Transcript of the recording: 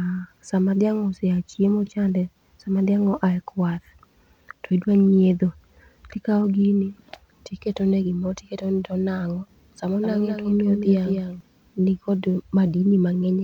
sa madhiang' osea chiemo chande, sa madhiang'o ae kwath to idwa nyiedho. To ikawo gini, tiketo ne e gimoro, tiketo ne to onang'o. Sama onang'o to omiyo dhiang' ni kod madini mang'eny